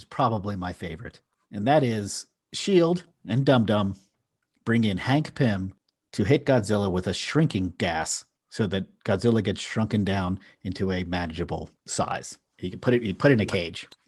is probably my favorite. And that is Shield and Dum Dum bring in Hank Pym to hit Godzilla with a shrinking gas so that Godzilla gets shrunken down into a manageable size. He can put it he put it in a cage,